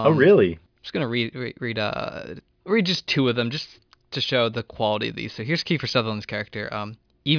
um, oh really? I'm just gonna read read read, uh, read just two of them just to show the quality of these. So here's Kiefer Sutherland's character. Um, even